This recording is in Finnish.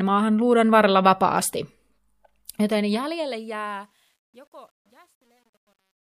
maahan luudan varrella vapaasti. Joten jäljelle jää joko lentokone,